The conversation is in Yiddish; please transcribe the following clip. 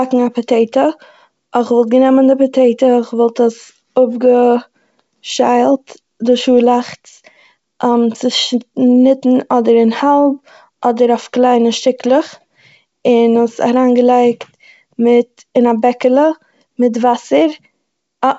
א פאטעיטא. כ'וואלט גענומען די פאטעיטא און כ'וואלט עס אפגעשיילט די שאלאכץ, צושניטן אדער אין האלב אדער אויף קליינע שטיקלעך און עס אריינגעלייגט מיט- אין א בעקעלע מיט וואסער-